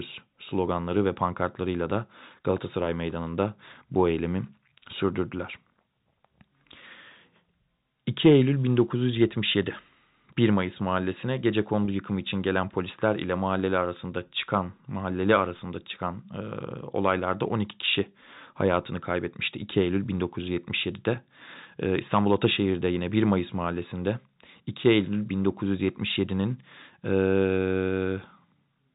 sloganları ve pankartlarıyla da Galatasaray Meydanı'nda bu eylemi sürdürdüler. 2 Eylül 1977 1 Mayıs mahallesine gece kondu yıkımı için gelen polisler ile mahalleli arasında çıkan mahalleli arasında çıkan e, olaylarda 12 kişi hayatını kaybetmişti. 2 Eylül 1977'de e, İstanbul Ataşehir'de yine 1 Mayıs mahallesinde 2 Eylül 1977'nin e,